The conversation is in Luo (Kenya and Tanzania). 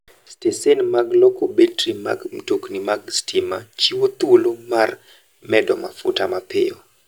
Stesen mag loko betri mag mtokni mag stima chiwo thuolo mar medo mafuta mapiyo.